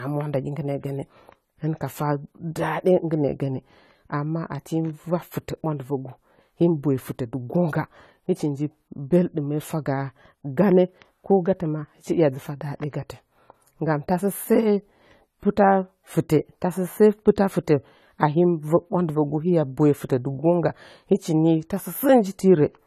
damuwa ndagi nggi nə’əgənnɨ hɨn ka fe dade nggi nə’a’ga’nni, anma achi him va fɨtə ɓwandɨvəgu him bəye fitə dɨ gongga hɨchi nji bel ɗuməə fagaa ganə ko gatə ma hiya dzi fa dadi gatə ngganm tasə səə pɨta fɨtə, tasə səə pɨta fɨtə ahini və ɓwanɗvəgu hiya boye fɨtə di gongga hɨchini tasə səə nji ti rə